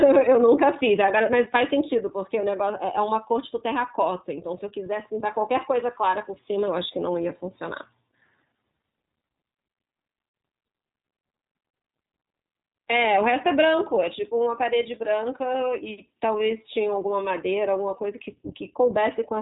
eu nunca fiz. Agora, mas faz sentido, porque o negócio é é uma cor tipo terracota. Então, se eu quisesse pintar qualquer coisa clara por cima, eu acho que não ia funcionar. É, o resto é branco. É tipo uma parede branca e talvez tinha alguma madeira, alguma coisa que, que coubesse com